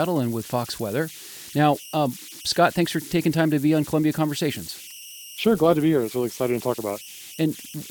and with Fox Weather. Now, um, Scott, thanks for taking time to be on Columbia Conversations. Sure, glad to be here. It's really exciting to talk about. And